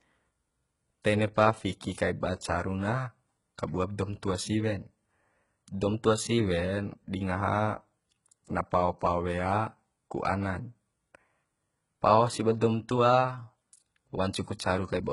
ntene pa fiki kaiba caru na kabuab doum tua siwen dou tua siwen di ngaha na pao pao wea ku anan pao si ba doum tua wancu ku caru kaib